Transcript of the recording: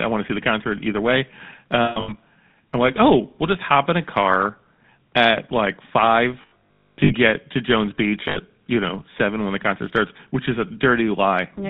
I want to see the concert either way. Um, I'm like, "Oh, we'll just hop in a car at like five to get to Jones Beach at you know seven when the concert starts, which is a dirty lie